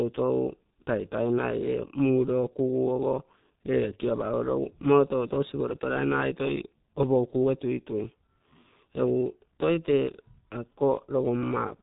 toutou taitainai ee muuro kugu ogo ekio apagorogu moo toutou siporotorai agai toi opou kkuga tuitui. Egu toi tee ako logomma